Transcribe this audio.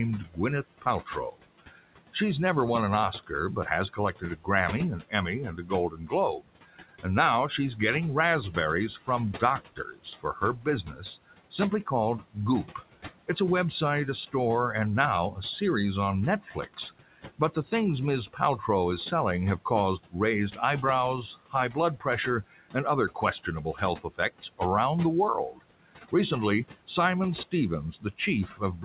named Gwyneth Paltrow. She's never won an Oscar, but has collected a Grammy, an Emmy, and a Golden Globe. And now she's getting raspberries from doctors for her business, simply called Goop. It's a website, a store, and now a series on Netflix. But the things Ms. Paltrow is selling have caused raised eyebrows, high blood pressure, and other questionable health effects around the world. Recently, Simon Stevens, the chief of Britain's